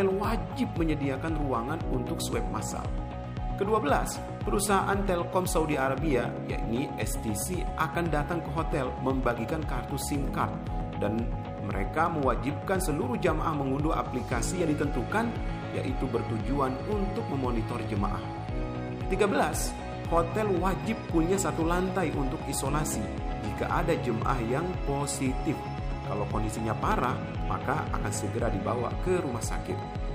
wajib menyediakan ruangan untuk swab massal. Kedua belas, perusahaan Telkom Saudi Arabia, yakni STC, akan datang ke hotel membagikan kartu SIM card dan mereka mewajibkan seluruh jamaah mengunduh aplikasi yang ditentukan yaitu bertujuan untuk memonitor jemaah. 13 hotel wajib punya satu lantai untuk isolasi jika ada jemaah yang positif. Kalau kondisinya parah, maka akan segera dibawa ke rumah sakit.